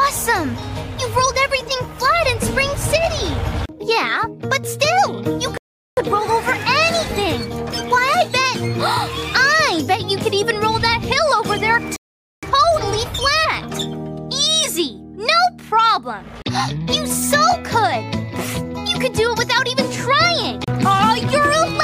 awesome! You've rolled everything flat in Spring City! Yeah, but still, you could roll over anything! Why, I bet... I bet you could even roll that hill over there totally flat! Easy! No problem! You